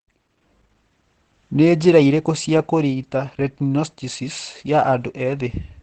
Nĩ njĩra irĩkũ cia kũrigita retinoschisis ya andũ ethĩ?